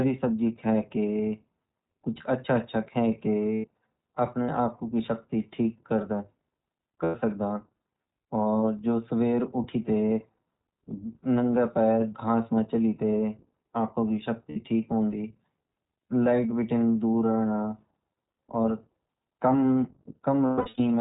हरीसब्जी खेते कुछ अच्छा अच्छा खेतेअपना आँखों की शक्ति ठीक करदा क्र्स्कद्या और जो सुभे उठीते नंगे पैर घास माँ चलीते आँखों की शक्ति ठीक होंदी लाइट बीतीं दुर्र रहना और काम रौशनी